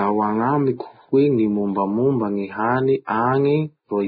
agnamiko hoe gny mombamomba gny hany agny